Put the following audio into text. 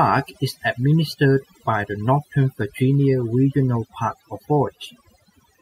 park is administered by the Northern Virginia Regional Park Authority.